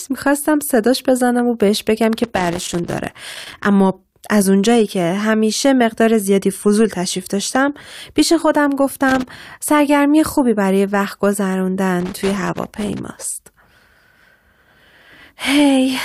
میخواستم صداش بزنم و بهش بگم که برشون داره اما از اونجایی که همیشه مقدار زیادی فضول تشریف داشتم پیش خودم گفتم سرگرمی خوبی برای وقت گذروندن توی هواپیماست هی